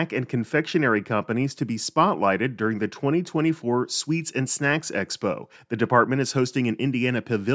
and confectionery companies to be spotlighted during the 2024 Sweets and Snacks Expo. The department is hosting an Indiana pavilion